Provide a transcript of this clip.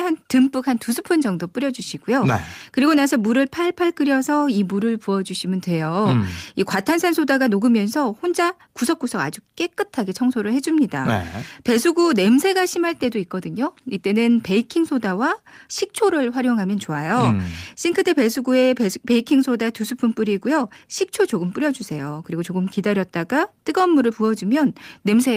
한 듬뿍 한 두 스푼 정도 뿌려주시고요. 네. 그리고 나서 물을 팔팔 끓여서 이 물을 부어주시면 돼요. 음. 이 과탄산소다가 녹으면서 혼자 구석구석 아주 깨끗하게 청소를 해줍니다. 네. 배수구 냄새가 심할 때도 있거든요. 이때는 베이킹 소다와 식초를 활용하면 좋아요. 음. 싱크대 배수구에 배수, 베이킹 소다 두 스푼 뿌리고요. 식초 조금 뿌려주세요. 그리고 조금 기다렸다가 뜨거운 물을 부어주면 냄새